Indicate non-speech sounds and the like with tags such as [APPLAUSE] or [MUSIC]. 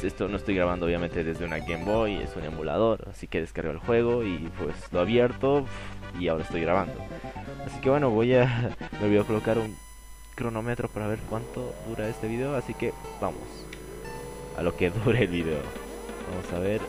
esto no estoy grabando obviamente desde una Game Boy, es un emulador, así que descargo el juego y pues lo abierto y ahora estoy grabando. Así que bueno, voy a, [LAUGHS] me voy a colocar un cronómetro para ver cuánto dura este video, así que vamos a lo que [LAUGHS] dure el video. Vamos a ver.